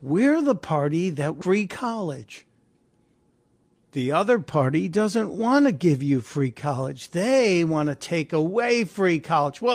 we're the party that free college. The other party doesn't want to give you free college. They want to take away free college. Well,